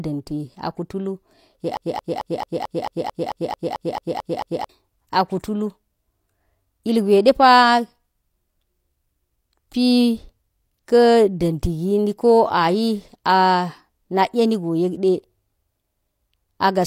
danti a kutufu, yek a kuku tulu, ilgwe depa pi ka̱ dan ti gini, ko a yi anag eini go yek de a